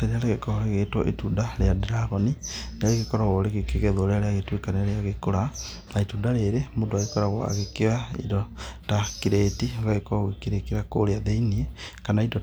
rĩrĩa rĩgĩkoragwo rĩgĩtwo itunda rĩa dragon nĩ rĩkoragwo rĩgĩkĩgethwo rĩrĩa riagĩtuĩka nĩ rĩagĩkũra. Na itunda rĩrĩ mũndũ agĩkoragwo agĩkĩoya indo ta kĩrĩti ũgagĩkorwo ũkĩrĩkĩra kũrĩa thĩinĩ, kana indo